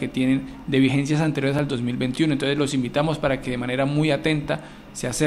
que tienen de vigencias anteriores al 2021. Entonces los invitamos para que de manera muy atenta se